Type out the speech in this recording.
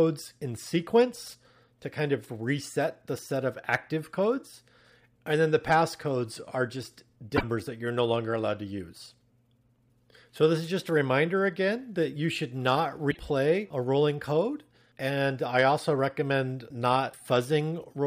codes in sequence to kind of reset the set of active codes. And then the past codes are just dead numbers that you're no longer allowed to use. So this is just a reminder again that you should not replay a rolling code and I also recommend not fuzzing